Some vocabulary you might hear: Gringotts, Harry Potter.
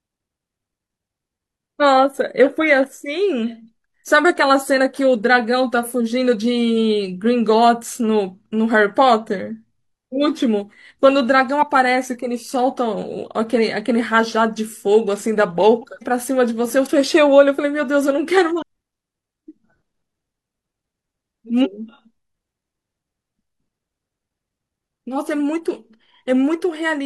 Nossa, eu fui assim. Sabe aquela cena que o dragão tá fugindo de Gringotts no, no Harry Potter? O último, quando o dragão aparece, que eles soltam aquele, aquele rajado de fogo, assim, da boca, pra cima de você, eu fechei o olho, eu falei, meu Deus, eu não quero Nossa, é muito, é muito realista.